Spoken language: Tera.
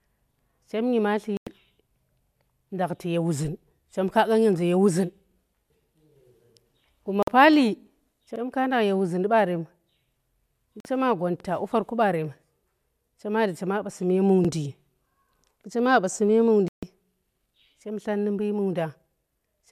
chem nyimatli ndakhti ye wuzun, chem kaqa nyem ze ye wuzun, guma paali chem ka ndakh ye wuzundi barem chema da chema basi me mungndi chem tlat nu mbu mungnda